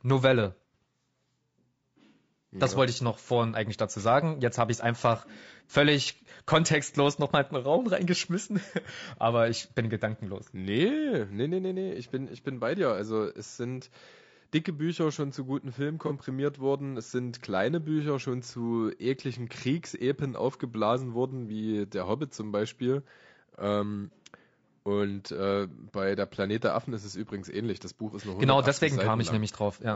Novelle. Das ja. wollte ich noch vorhin eigentlich dazu sagen. Jetzt habe ich es einfach völlig kontextlos nochmal in den Raum reingeschmissen. Aber ich bin gedankenlos. Nee, nee, nee, nee, nee. Ich bin, ich bin bei dir. Also es sind dicke Bücher schon zu guten Filmen komprimiert worden. Es sind kleine Bücher schon zu ekligen Kriegsepen aufgeblasen worden, wie Der Hobbit zum Beispiel. Ähm, und äh, bei der Planet der Affen ist es übrigens ähnlich. Das Buch ist noch Genau, deswegen Seiten kam ich lang. nämlich drauf. Ja.